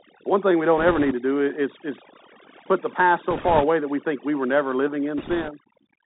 One thing we don't ever need to do is, is put the past so far away that we think we were never living in sin.